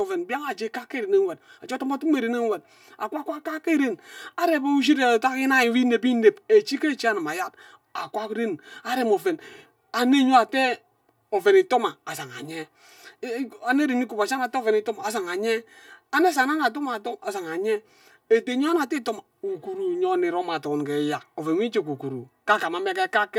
oven mbian aje kake ren nkwed aje odumodume rene nkwed akwa kake ren areb ishid othok inai nwo ineb ineb ichi ke ichi agima ayad akwa ren arem oven anne yon ate oven ito ma azanga anyen anne ren ikobashi ama ate oven ito mma asaga anye anno zani atoadon asan anye ede yon ama ate ughuru inye onno irom athon ke eyak oven nwo ije ke ughuru kagima mme kake